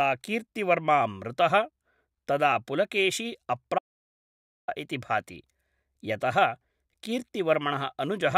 कीर्त्तिवर्मा मृतः, तदा पुलकेशी इति भाति, यतः कीर्त्तिवर्मणः अनुजः